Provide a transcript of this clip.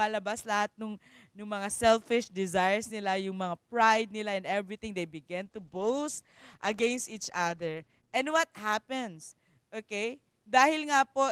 lumalabas lahat ng nung mga selfish desires nila, yung mga pride nila and everything, they begin to boast against each other. And what happens? Okay? dahil nga po